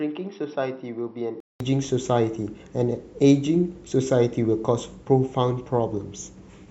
shrinking society will be an ageing society and an ageing society will cause profound problems